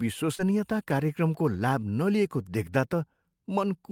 विश्वासनीयता कार्यक्रमको लाभ नलिएको देख्दा त मन